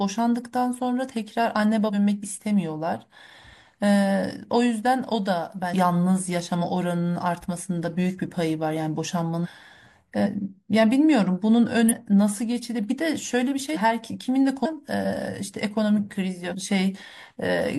boşandıktan sonra tekrar anne baba dönmek istemiyorlar. Ee, o yüzden o da bence yalnız yaşama oranının artmasında büyük bir payı var yani boşanmanın Ya bilmiyorum bunun önüne nasıl geçilir. Bir de şöyle bir şey her ki- kiminle konuşsan e, işte ekonomik kriz yok şey e,